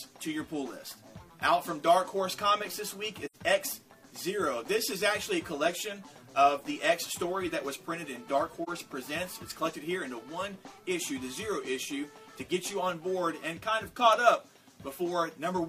to your pull list. Out from Dark Horse Comics this week is X Zero. This is actually a collection of the X story that was printed in Dark Horse Presents. It's collected here into one issue, the Zero issue, to get you on board and kind of caught up before number